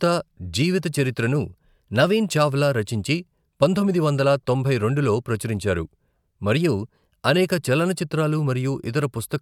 జీవితచరిత్రను నవీన్ చావ్లా రచించి పంతొమ్మిది వందల తొంభై రెండులో ప్రచురించారు, మరియు అనేక చలనచిత్రాలు మరియు ఇతర